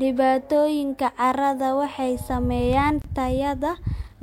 Dhibaatooyinka carradu waxay saameeyaan tayada